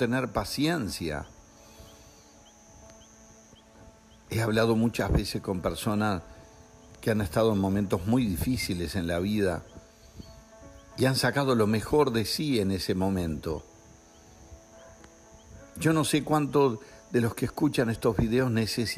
tener paciencia. He hablado muchas veces con personas que han estado en momentos muy difíciles en la vida y han sacado lo mejor de sí en ese momento. Yo no sé cuánto de los que escuchan estos videos